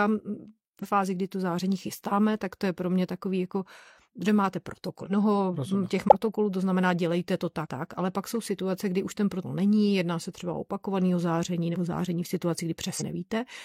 fázi, kdy tu záření chystáme, tak to je pro mě takový jako, že máte protokoly. Mnoho Rozumím. těch protokolů, to znamená, dělejte to tak tak, ale pak jsou situace, kdy už ten protokol není, jedná se třeba o opakovaného záření nebo záření v situaci, kdy přesně nevíte,